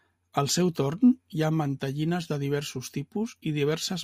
Al seu torn, hi ha mantellines de diversos tipus i diverses